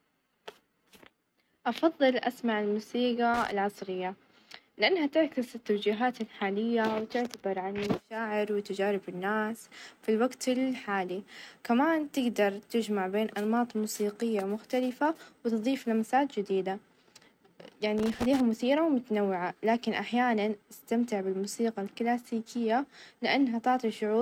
أفظل يكون عندي هدية في عيد ميلادي؛ لأن الهدايا تحمل طبع شخصي وتظهر اهتمامات الآخرين لنا، سواء أن كانت شيئًا أحبه، أو تجربة جديدة، بينما الفلوس مفيدة إلى أن الهدية شعور